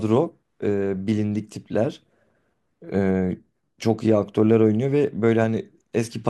kadro e, bilindik tipler. E, çok iyi aktörler oynuyor ve böyle hani eski